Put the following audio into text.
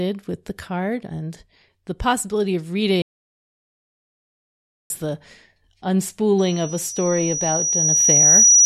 with the card, and the possibility of reading as the unspooling of a story about an affair